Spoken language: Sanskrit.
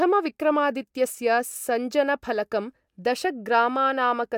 विक्रमादित्यस्य सञ्जनफलकं दशग्रामनामकस्य